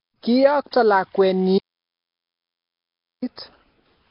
Koiyokto lakwennyi